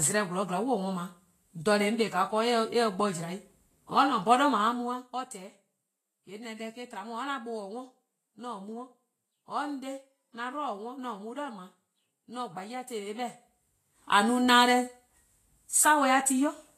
zleh ya zorn bo :da 'o, jeh-a 'on kpa-a ken or se-' :jla 'i, because 'on se 'be nae'-a mu-a 'bhorn 'de :tehn, :yee' or 'da deh tba 'o or 'an buh-a 'worn 'on :se 'de mu 'i or 'on 'de 'an 'dlu-a 'worn 'on se 'de nae' mu 'i 'on se 'gbeh-a tele-eh 'beh-dih:. :a no :na-deh, 'sabo-a ti :mor